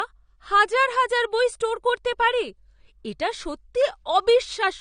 হাজার হাজার বই স্টোর করতে পারে। এটা সত্যি অবিশ্বাস্য!